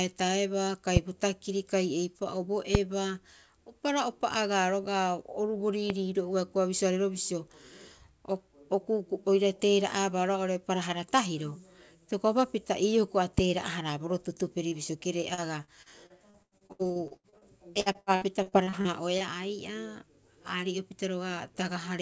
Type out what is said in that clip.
taetaeba, kai botakiri kai eipa'oo bo eba o para'opa agaa roga'a. Oru bo riiriiro'oa hioko'i a bisio hareeroo bisio, o kuuku'u oira teera'aba roga'a oo'ore para hara tahiro, itokopapita ii'oo hioko'i a teera'a- haraaboroo tutuperi bisio kere'aga uu, eapaapita para- haa'oea ai'aa. A arii'opita roga'a taga